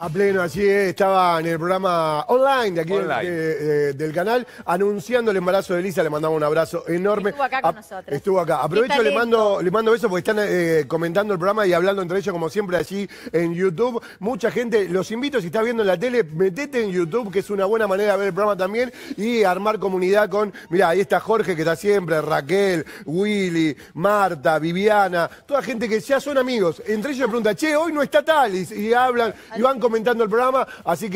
A pleno, así es, estaba en el programa online de aquí eh, del canal, anunciando el embarazo de Elisa. Le mandamos un abrazo enorme. Estuvo acá con nosotros. Estuvo acá. Aprovecho, le mando, le mando besos porque están eh, comentando el programa y hablando entre ellos, como siempre, allí en YouTube. Mucha gente, los invito, si estás viendo en la tele, metete en YouTube, que es una buena manera de ver el programa también y armar comunidad con. Mira, ahí está Jorge, que está siempre, Raquel, Willy, Marta, Viviana, toda gente que ya son amigos entre ellos pregunta, che, hoy no está tal, y, hablan, y van comentando el programa, así que